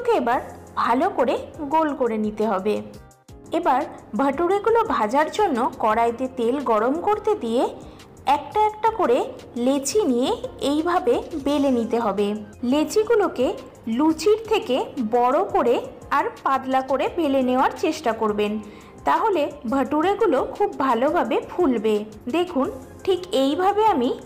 এবার ভালো করে গোল করে নিতে হবে এবার ভাটুরেগুলো ভাজার জন্য কড়াইতে তেল গরম করতে দিয়ে একটা একটা করে লেচি নিয়ে এইভাবে বেলে নিতে হবে লেচিগুলোকে লুচির থেকে বড় করে আর পাতলা করে বেলে নেওয়ার চেষ্টা করবেন তাহলে ভাটুরেগুলো খুব ভালোভাবে ফুলবে দেখুন ঠিক এইভাবে আমি